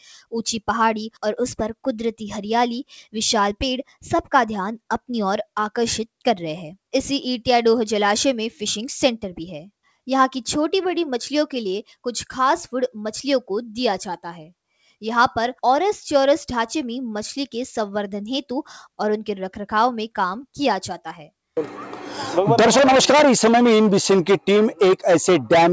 ऊंची पहाड़ी और उस पर कुदरती हरियाली विशाल पेड़ सबका ध्यान अपनी ओर आकर्षित कर रहे हैं इसी ईटियाडोह जलाशय में फिशिंग सेंटर भी है यहाँ की छोटी बड़ी मछलियों के लिए कुछ खास फूड मछलियों को दिया जाता है यहाँ पर औरस चौरस ढांचे में मछली के संवर्धन हेतु और उनके रखरखाव में काम किया जाता है दर्शकों नमस्कार इस समय में इन बिशन की टीम एक ऐसे डैम